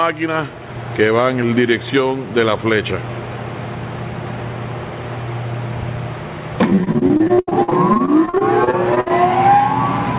máquina que va en dirección de la flecha.